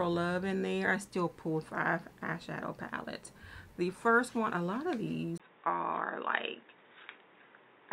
Love in there, I still pulled five eyeshadow palettes. The first one, a lot of these are like,